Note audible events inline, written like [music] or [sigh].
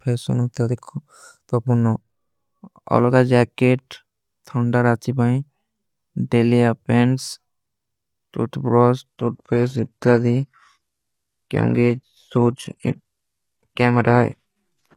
ଫୈସ୍ଟ ସୋନୋ ତେଲ। ଦେଖୋ ତୋ ଅପନୋ ଅଲଗା ଜୈକେଟ ଥୌଂଡର ଆଚୀ ପାଇଂ ଡେଲିଯା ପେଂସ। ଟୂଟ ବ୍ରସ ଟୂଟଫେସ ଇତ୍ତା ଦୀ କ୍ଯାଂଗେ ସୂର୍ଚ [hesitation] କୈମରାଈ।